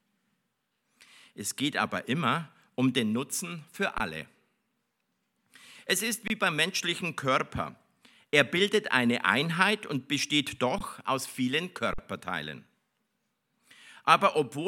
Es geht aber immer um den Nutzen für alle. Es ist wie beim menschlichen Körper. Er bildet eine Einheit und besteht doch aus vielen Körperteilen. Aber obwohl